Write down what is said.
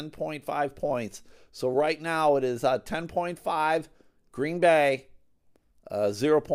10.5 points. So right now it is uh, 10.5 Green Bay uh, zero